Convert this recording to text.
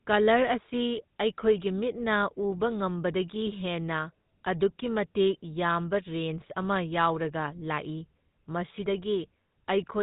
colour ꯑꯁꯤ ꯑꯩꯈꯣꯏꯒꯤ ꯃꯤꯠꯅ ꯎꯕ ꯉꯝꯕꯗꯒꯤ ꯍꯦꯟꯅ ꯑꯗꯨꯛꯀꯤ ꯃꯇꯤꯛ ꯌꯥꯝꯕ ꯔꯦꯟꯁ ꯑꯃ ꯌꯥꯎꯔꯒ ꯂꯥꯛꯢ, ꯃꯁꯤꯗꯒꯤ ꯑꯩꯈꯣꯏꯅ